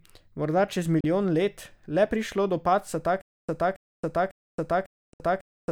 morda čez milijon let, le prišlo do padca takega